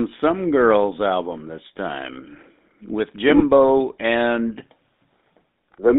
Some Girls album this time with Jimbo and. The